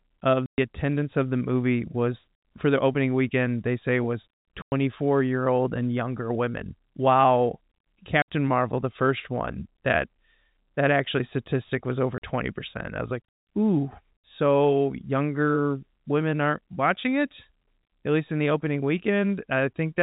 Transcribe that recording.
of attendance of the movie was for the opening weekend they say was 24 year old and younger women. Wow. Captain Marvel, the first one, that that actually statistic was over 20%. I was like, ooh, so younger women aren't watching it? at least in the opening weekend. I think